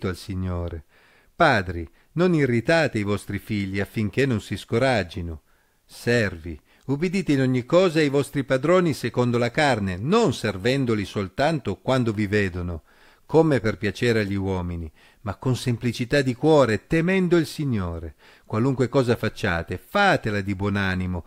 al Signore. Padri, non irritate i vostri figli affinché non si scoraggino. Servi, ubbidite in ogni cosa ai vostri padroni secondo la carne, non servendoli soltanto quando vi vedono come per piacere agli uomini, ma con semplicità di cuore, temendo il Signore. Qualunque cosa facciate, fatela di buon animo,